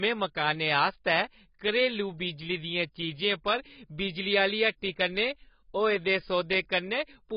मकानै आस्तै घरेलू बिजली दियें चीजें पर बिजली आह्‌ली हट्टी कन्नै होए दे सौदे कन्नै